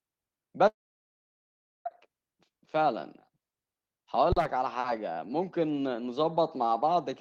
بس لك فعلا هقول لك على حاجة ممكن نظبط مع بعض